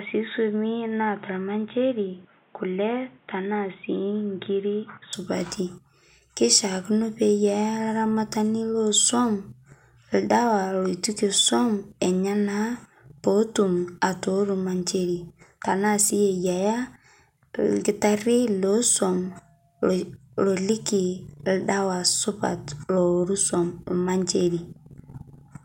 sii soumie naata lmancheeri nkulee ana sii nkiiri supati. Keishakinoo peiye eyaa laaramatani le soum ldewaa loitukie soum enyee naa poo otuum atooru lmancheeri tana sii aiyeya lkitaari lo soum loilikii ldewa supaat looru soum lmaancheeri.